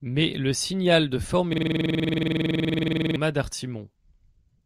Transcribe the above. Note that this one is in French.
Mais le signal de former mat d'artimon...